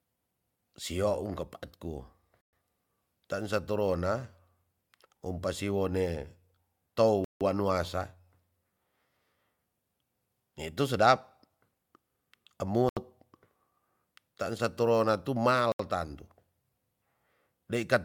sio um kepat ku tansa torona umpa siwone tou wanwasa nitu sedap umut tansa torona tumaltan tu dei katole